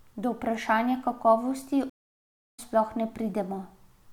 Do vprašanja kakovosti sploh ne pridemo.